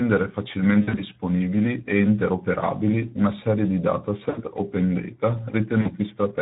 Rendere facilmente disponibili e interoperabili una serie di dataset Open Data ritenuti